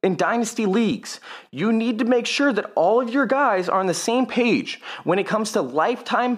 in, dynasty leagues, you need to make sure that all of your guys are on the same page when it comes to lifetime